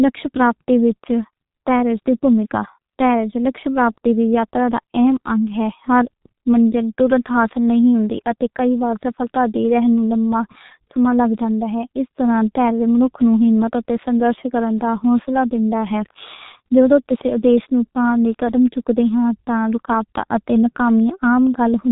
لکش پراپتی وچ تحمل دی بھومکا، تحمل لکش پراپتی یاترا دا اہم انگ ہے۔ ہر منزل تورنت حاصل نہیں ہوندی اتے کئی وار سفلتہ دی راہ توں لمّا سماں لگ جاندا ہے۔ اس دوران صبر رکھو تے ہمت دے سنگھرش کرن دا حوصلہ دیندا ہے۔ جدوں کسے دیش نوں پاؤندے نئیں جھکدے ہاں۔ تاں رکاوٹاں یا ناکامیاں عام گل